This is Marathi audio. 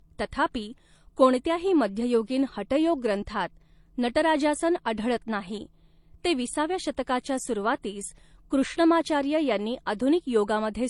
तथापि, कोणत्याही मध्ययुगीन हठयोग ग्रंथात नटराजासन आढळत नाही, ते विसाव्या शतकाच्या सुरुवातीस कृष्णमाचार्य यांनी आधुनिक योगामध्ये